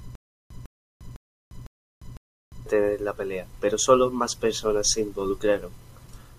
detener la pelea, pero sólo más personas se involucraron.